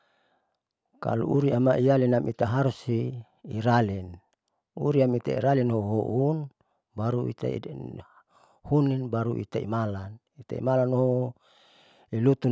kalu uriama ialinam itaharus iralin uriamte iaralin hoihuun baru itaihunin batu itaimalan temalanho ilutun